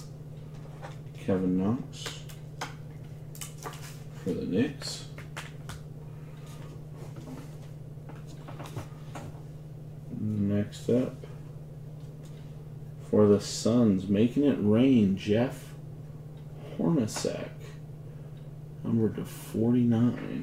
Kevin Knox for the Knicks. Next up, for the Suns, making it rain, Jeff Hornacek, number to 49.